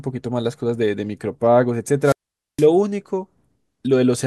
poquito más las cosas de, de micropagos, etcétera. único, lo de los